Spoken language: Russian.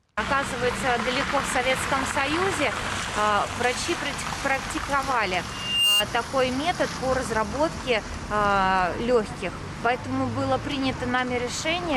Оказывается, далеко в Советском Союзе э, врачи практиковали а, такой метод по разработке а, легких. Поэтому было принято нами решение